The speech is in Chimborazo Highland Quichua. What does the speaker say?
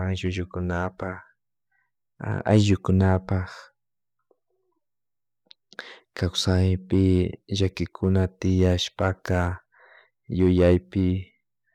llullukunpak ayllukunapak kawsaypi llakikun tiyashpaka yuyaypi